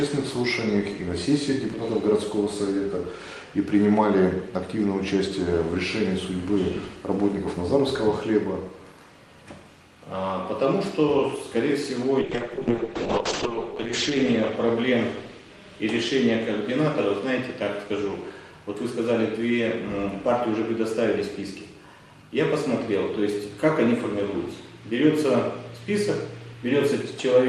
общественных слушаниях, и на сессиях депутатов городского совета, и принимали активное участие в решении судьбы работников Назаровского хлеба. А, потому что, скорее всего, я понял, а, что решение проблем и решение координаторов, знаете, так скажу, вот вы сказали, две партии уже предоставили списки. Я посмотрел, то есть как они формируются. Берется список, берется человек,